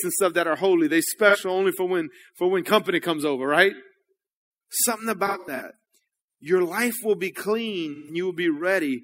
and stuff that are holy. They special only for when, for when company comes over, right? Something about that your life will be clean you will be ready